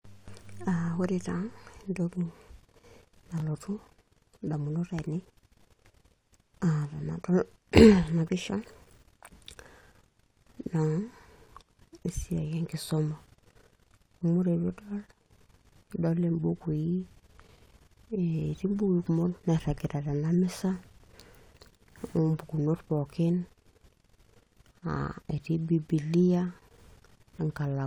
uh, ore taa entoki nalotu indamunot ainei tenadol ena pisha naa esiai enkisuma amu ore piidol, idol imbukui etii imbukui kumok nairragita tena misa ompukunot pookin uh, etii bibilia inkalamuni